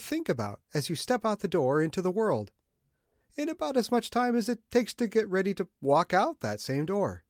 think about as you step out the door into the world, in about as much time as it takes to get ready to walk out that same door.